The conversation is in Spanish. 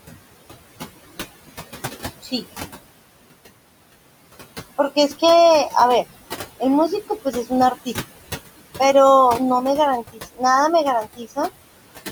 Sí, porque es que, a ver, el músico pues es un artista, pero no me garantiza, nada me garantiza